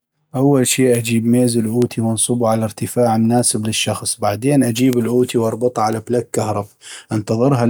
اول شي اجيب ميز الاوتي وانصبو على ارتفاع مناسب للشخص ، بعدين اجيب الاوتي واربطا على بلك كهرب ، انتظرها